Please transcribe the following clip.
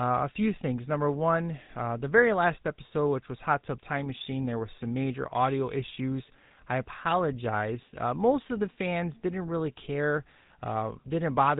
Uh, a few things. Number one, uh, the very last episode, which was Hot Tub Time Machine, there were some major audio issues. I apologize. Uh, most of the fans didn't really care uh, didn't bother